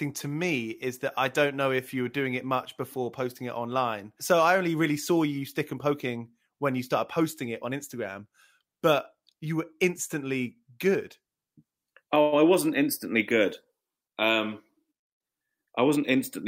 to me is that I don't know if you were doing it much before posting it online. So I only really saw you stick and poking when you started posting it on Instagram, but you were instantly good. Oh, I wasn't instantly good. Um, I wasn't instantly